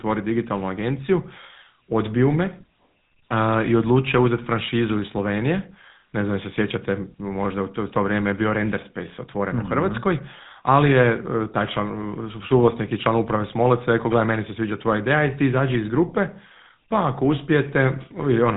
otvoriti digitalnu agenciju, odbiju me a, i odlučio uzeti franšizu iz Slovenije, ne znam se sjećate, možda u to, vrijeme je bio Render Space otvoren u mhm. Hrvatskoj, ali je e, taj član, suvlasnik i član uprave Smolec rekao, gledaj, meni se sviđa tvoja ideja i ti izađi iz grupe, pa ako uspijete, ono,